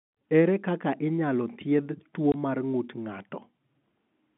Ere kaka inyalo thiedh tuo mar ng’ut ng’ato?